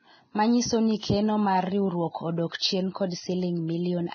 manyiso ni keno me riwruok odok chien kod siling milion